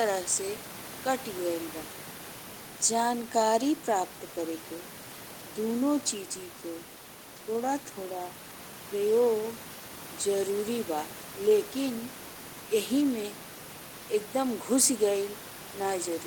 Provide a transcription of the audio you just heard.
तरह से कतई गइल बा। जानकारी प्राप्त करेके दुनो चीजि के थोड़ा थोड़ा प्रयोग जरूरी बा लेकिन एह में एकदम घुसि गइल नाही